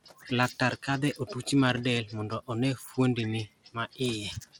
Laktar kadhe e otuchi mar del mondo one fuondni ma iye.